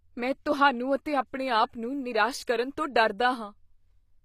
ਮੈਂ ਤੁਹਾਨੂੰ ਅਤੇ ਆਪਣੇ ਆਪ ਨੂੰ ਨਿਰਾਸ਼ ਕਰਨ ਤੋਂ ਡਰਦਾ ਹਾਂ।